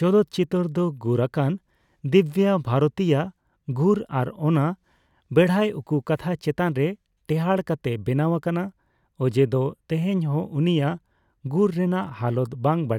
ᱪᱚᱞᱚᱛ ᱪᱤᱛᱟᱹᱨ ᱫᱚ ᱜᱩᱨ ᱟᱠᱟᱱ ᱫᱤᱵᱽᱵᱟ ᱵᱷᱟᱨᱚᱛᱤᱭᱟᱜ ᱜᱩᱨ ᱟᱨ ᱚᱱᱟ ᱵᱮᱲᱦᱟᱭ ᱩᱠᱩ ᱠᱟᱛᱷᱟ ᱪᱮᱛᱟᱱ ᱨᱮ ᱴᱮᱦᱟᱰ ᱠᱟᱛᱮ ᱵᱮᱱᱟᱣ ᱟᱠᱟᱱᱟ, ᱚᱡᱮ ᱫᱚ ᱛᱮᱦᱮᱧ ᱦᱚᱸ ᱩᱱᱤᱭᱟᱜ ᱜᱩᱨ ᱨᱮᱱᱟᱜ ᱦᱟᱞᱚᱛ ᱵᱟᱝ